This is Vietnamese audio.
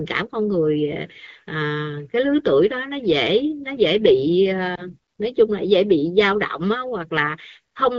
cảm con người à, cái lứa tuổi đó nó dễ nó dễ bị à, nói chung là dễ bị dao động á, hoặc là không